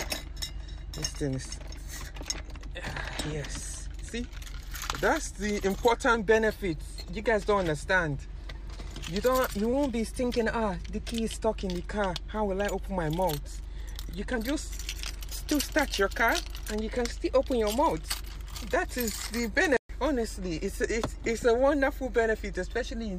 this thing is yes see that's the important benefit you guys don't understand you don't you won't be thinking ah the key is stuck in the car how will i open my mouth you can just still start your car and you can still open your mouth that is the benefit honestly it's, it's it's a wonderful benefit especially in